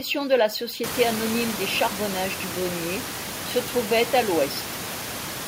de la Société anonyme des Charbonnages du Bonnier se trouvait à l'ouest.